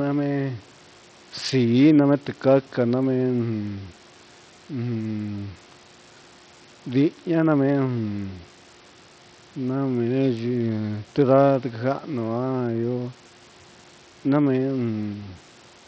namii xí'i namin tikaka namin un un ndi'ña namen, namen yuu tidaá njanua yo'ó namen